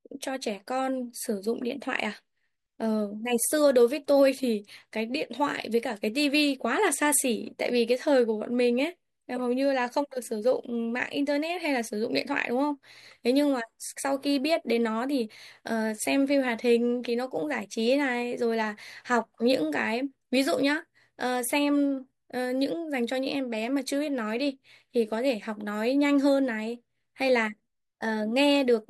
cho trẻ con sử dụng điện thoại à ờ, ngày xưa đối với tôi thì cái điện thoại với cả cái tivi quá là xa xỉ tại vì cái thời của bọn mình ấy là hầu như là không được sử dụng mạng internet hay là sử dụng điện thoại đúng không thế nhưng mà sau khi biết đến nó thì ờ, xem phim hoạt hình thì nó cũng giải trí này rồi là học những cái ví dụ nhá ờ, xem ờ, những dành cho những em bé mà chưa biết nói đi thì có thể học nói nhanh hơn này hay là ờ, nghe được